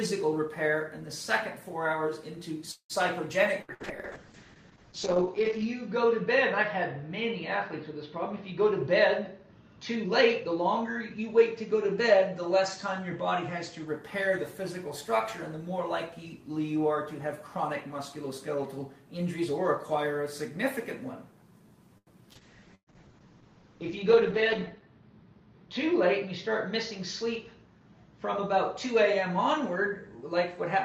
physical repair and the second four hours into psychogenic repair. So if you go to bed, I've had many athletes with this problem, if you go to bed too late, the longer you wait to go to bed, the less time your body has to repair the physical structure and the more likely you are to have chronic musculoskeletal injuries or acquire a significant one. If you go to bed too late and you start missing sleep from about 2 a.m. onward, like what